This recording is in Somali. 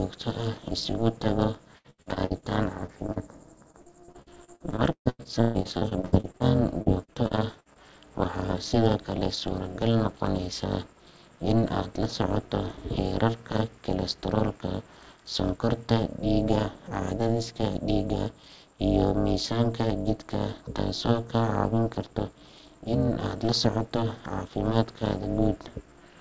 joogto ah isugu tago baaritaan caafimaad. Markaad sameyso baritaan joogto ah, waxaa sidoo kale suuragal noqonaysa in aad la socoto heerarka kolestaroolka, sonkorta dhiigga, cadaadiska dhiigga iyo miisaanka jidhkaaga taasoo kaa caawin karta in aad la socoto caafimaadkaaga guud.